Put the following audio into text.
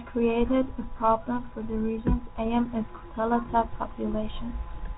created a problem for the region's "A. m. scutellata" populations.